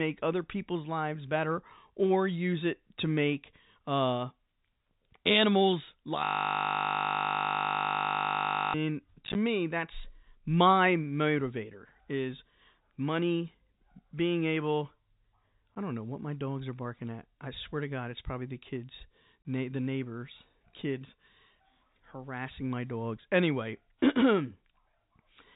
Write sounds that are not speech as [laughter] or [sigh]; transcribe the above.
make other people's lives better or use it to make uh, animals' lives mean, to me, that's my motivator is money being able. I don't know what my dogs are barking at. I swear to God, it's probably the kids, na- the neighbors, kids harassing my dogs. Anyway, [clears throat] you